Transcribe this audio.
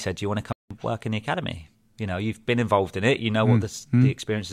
said, "Do you want to come and work in the academy?" You know, you've been involved in it. You know mm. what the, mm. the, experiences